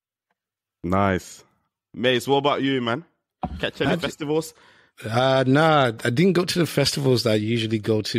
Nice, Mace. What about you, man? Catch any i festivals? Uh, nah, I didn't go to the festivals that I usually go to